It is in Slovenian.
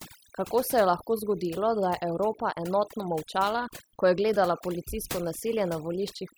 Kako se je lahko zgodilo, da je Evropa enotno molčala, ko je gledala policijsko nasilje na voliščih